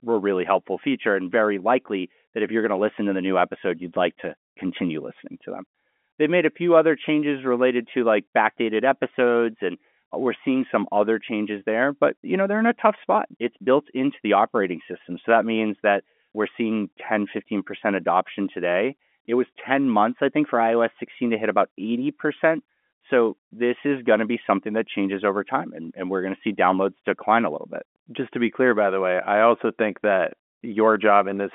a really helpful feature and very likely that if you're going to listen to the new episode, you'd like to continue listening to them. they made a few other changes related to like backdated episodes and uh, we're seeing some other changes there, but you know, they're in a tough spot. It's built into the operating system. So that means that we're seeing 10, 15% adoption today. It was 10 months, I think, for iOS 16 to hit about 80%. So this is going to be something that changes over time and, and we're going to see downloads decline a little bit just to be clear, by the way, I also think that your job in this